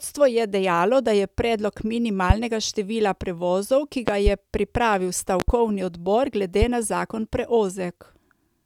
Vodstvo je dejalo, da je predlog minimalnega števila prevozov, ki ga je pripravil stavkovni odbor, glede na zakon preozek.